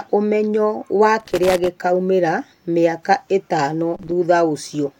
ũmenyo wa kĩrĩa gĩkaumira mĩaka ĩtano thutha ũcio.